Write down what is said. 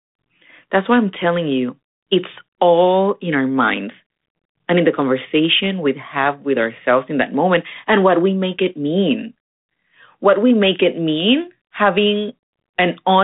That's what I'm telling you. It's all in our minds and in the conversation we have with ourselves in that moment and what we make it mean what we make it mean, having an